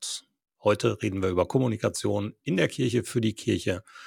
Bord. Heute reden wir über Kommunikation in der Kirche, für die Kirche